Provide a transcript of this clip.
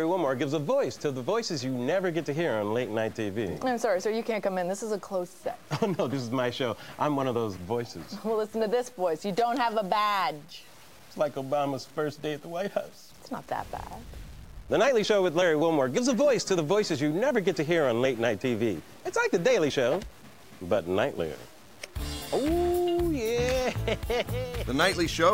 Wilmore gives a voice to the voices you never get to hear on late night TV. I'm sorry, sir, you can't come in. This is a closed set. Oh, no, this is my show. I'm one of those voices. Well, listen to this voice. You don't have a badge. It's like Obama's first day at the White House. It's not that bad. The Nightly Show with Larry Wilmore gives a voice to the voices you never get to hear on late night TV. It's like The Daily Show, but nightlier. Ooh. the Nightly Show